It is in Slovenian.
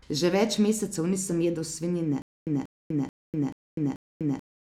Že več mesecev nisem jedel svinjine silen